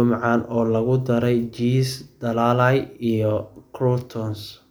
macaan oo lagu daray jiis dhalaalay iyo croutons.